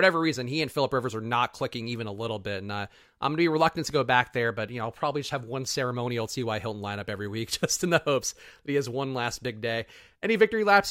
whatever reason, he and Philip Rivers are not clicking even a little bit. And uh, I'm gonna be reluctant to go back there, but you know, I'll probably just have one ceremonial T.Y. Hilton lineup every week, just in the hopes that he has one last big day. Any victory laps